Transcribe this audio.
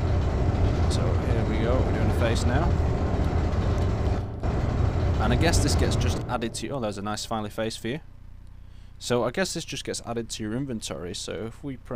So here we go. We're doing a face now. And I guess this gets just added to... Oh, there's a nice smiley face for you. So I guess this just gets added to your inventory. So if we